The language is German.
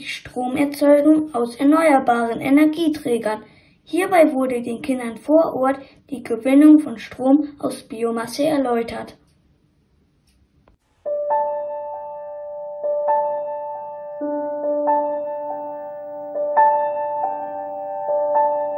die Stromerzeugung aus erneuerbaren Energieträgern. Hierbei wurde den Kindern vor Ort die Gewinnung von Strom aus Biomasse erläutert.